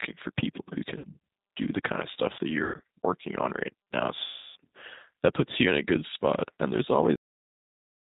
looking for people who can do the kind of stuff that you're working on right now so That puts you in a good spot. And there's always